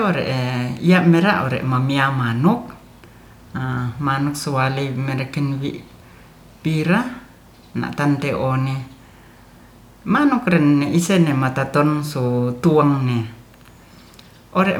reen ya werame wiya mera' manuk a manuk semeliwerekin wi pira na' tante one manuk ren neisemataton so tuang ne orek